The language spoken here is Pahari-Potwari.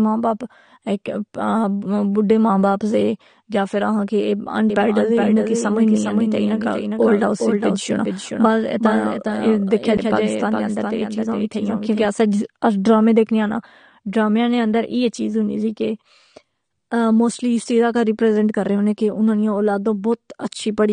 ماں باپ ایک بڈے ماں باپ زے۔ یا فر آخاں کہ انپڑھ زے۔ اناں کی سمجھ نی آنی تہ اناں کا اولڈ ہاؤس اچ بیجی شوڑاں۔ بل اے تہ اے دیکھیا پاکستان نے اندرتہ اے چیزاں وی تھیاں۔ کیونکہ اسا جز ڈرامے دیکھنے آں ناں, ڈرامیاں نے اندر ائ چیز ہونی زی کہ موسٹلی اس چیزا کا ریپریزنٹ کر رنے ہونے کہ اناں نیاں اولادوں بہت اچھی پڑھیاں